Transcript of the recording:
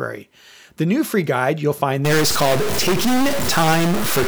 The new free guide you'll find there is called Taking Time for